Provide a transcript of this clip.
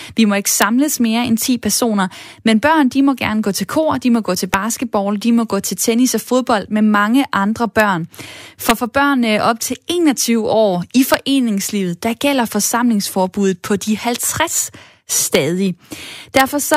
Vi må ikke samles mere end 10 personer. Men børn, de må gerne gå til kor, de må gå til basketball, de må gå til tennis og fodbold med mange andre børn. For for børn øh, op til 21 år i foreningslivet, der gælder forsamlingsforbuddet på de 50 stadig. Derfor så